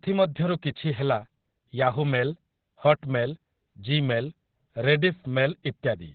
ସେଥିମଧ୍ୟରୁ କିଛି ହେଲା Yahoo mail, Hotmail, Gmail, Rediff mail ଇତ୍ୟାଦି ।